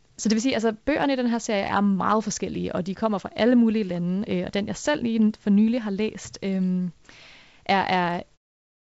så det vil sige, at altså, bøgerne i den her serie er meget forskellige, og de kommer fra alle mulige lande. Øh, og den, jeg selv lige for nylig har læst, øh, er, er øh,